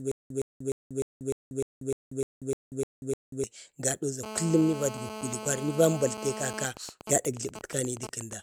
gadau ʒa kullum i va dukwa kuli, kwari ni vaəmbalte kaka, gadak jləbət kane dəkəmda.